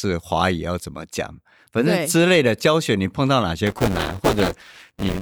示华语要怎么讲，反正之类的教学你碰到哪些困难，或者你